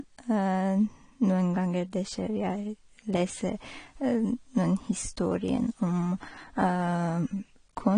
noen ganger det skjer jeg lese noen historien om